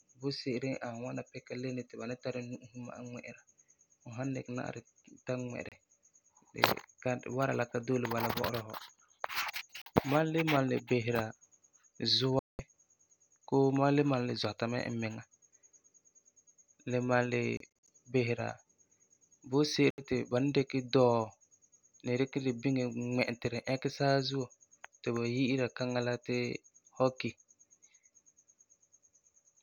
boole-se'ere n ani ŋwana pika leni ti ba tara nu'usi ma'a ŋmi'ira, fu san dikɛ na'arɛ ta ŋmɛ di ti wara la ka dole bala bɔ'ɔra fu. Mam le malum le bisera zua Koo mam le malum le zɔta mɛ n miŋa, le malum le bisera boole-se'ere ti ba ni dikɛ dɔɔ, ni dikɛ di biŋe, ŋmɛ e ti di ɛkɛ saazuo ti ba yi'ira kaŋa la ti hockey.